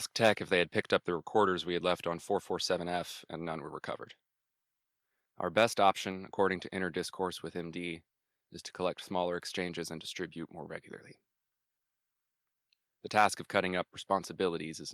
Tech if they had picked up the recorders we had left on 447F, and none were recovered. Our best option, according to Inner Discourse with MD, is to collect smaller exchanges and distribute more regularly. The task of cutting up responsibilities is